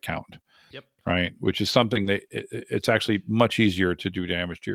account. Yep. Right, which is something that it's actually much easier to do damage to your